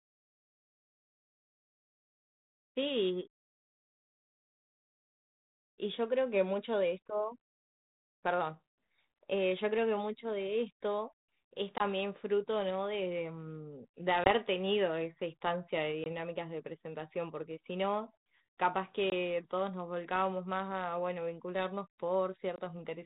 Sí, y y yo creo que mucho de esto, perdón. Eh, yo creo que mucho de esto es también fruto, ¿no? de, mm, de haber tenido esa instancia de dinámicas de presentación, porque si no, capaz que todos nos volcábamos más a, bueno, vincularnos por ciertos intereses